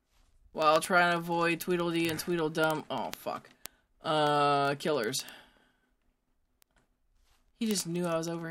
While trying to avoid Tweedledee and Tweedledum. Oh, fuck. Uh, killers. He just knew I was over